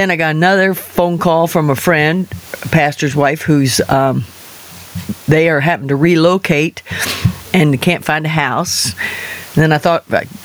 Then I got another phone call from a friend, a pastor's wife, who's, um, they are having to relocate and can't find a house and then I thought